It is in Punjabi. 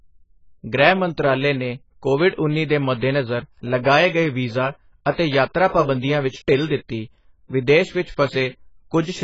ਗ੍ਰਹਿ ਮੰਤਰਾਲੇ ਨੇ ਕੋਵਿਡ ਉੱਨੀ ਦੇ ਮੱਦੇਨਜ਼ਰ ਲਗਾਏ ਗਏ ਵੀਜ਼ਾ ਅਤੇ ਯਾਤਰਾ ਪਾਬੰਦੀਆਂ ਵਿੱਚ ਢਿੱਲ ਦਿੱਤੀ, ਵਿਦੇਸ਼ ਵਿੱਚ ਫਸੇ ਕੁਝ